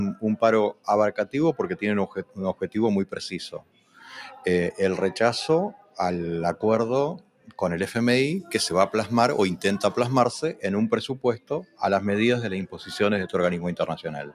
un, paro abarcativo porque tiene un, objetivo muy preciso. Eh, el rechazo al acuerdo con el FMI que se va a plasmar o intenta plasmarse en un presupuesto a las medidas de las imposiciones de este organismo internacional.